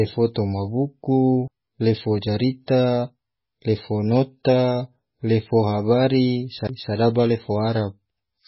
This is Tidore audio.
lefo toma buku, lefo jarita, lefo nota, lefo habari, sedaba efo arab. 5